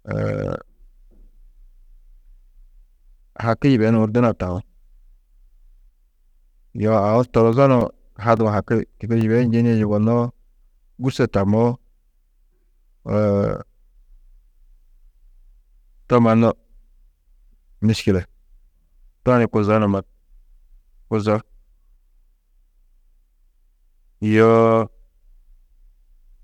haki yibenuú duna taú, yo aũ torozo nuũ haduũ haki yibe yibeyi njenîe yugonnoó gûrso tamoó to mannu miškile, to ni kuzo numa, kuzo, yoo